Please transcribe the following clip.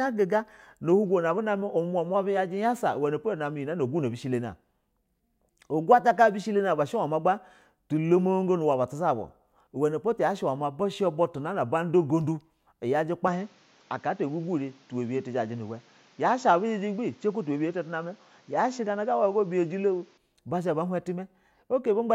guga na ulugona abu na umuna bun a nu ya sa hlenipo ni yin a aba bus hi lani a oguata abi shelani a bishi magba tulomo gogo to waba tu zasa ba o, umenipo bushi butu na bada ugundu yaji uhpahin aka lata a bu guri ta wa biya ti zhaji ni be yashe a bujiji gbe ciku tu wabi ya ta ata tuna yashi gana g biyajilo bu bahon utima ok bu gba